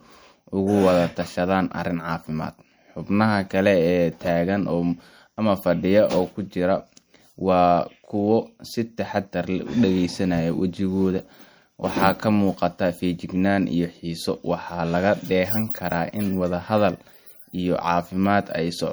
ugu wada tashadaan arrin caafimaad. Xubnaha kale ee fadhiga ku jira waa kuwo si taxaddar leh u dhageysanaya. Wajigooda waxaa ka muuqata feejignaan iyo xiise. Waxaa laga dheehan karaa in wada hadal iyo dood caafimaad leh ay socoto,